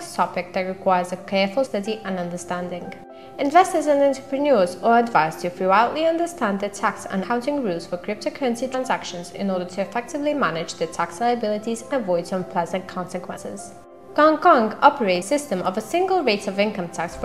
topic that requires a careful study and understanding. Investors and entrepreneurs are advised to thoroughly understand the tax and accounting rules for cryptocurrency transactions in order to effectively manage the tax liabilities avoid unpleasant consequences. Hong Kong operates system of a single rate of income tax for